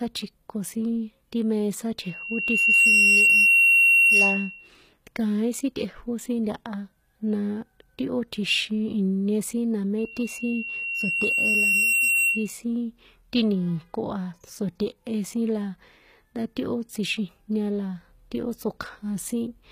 sátjiko sin ti mesa tjejó ti sin sinie e, la kaín sin tꞌejó sin ntaha, naaa, ti ó tjixin inie sin namé ti sin tso̱te̱he la mé sátsji sin ti ni̱nko a, tso̱tie̱he sin la, ndá ti ó tsjixijña la ti ó tsokjan sin